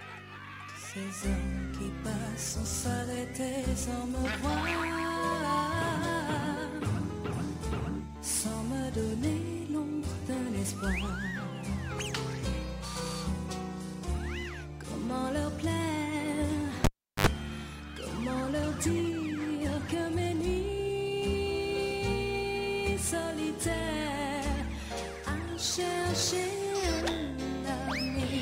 Ces hommes qui passent sans s'arrêter, sans me voir, sans me donner l'ombre d'un espoir.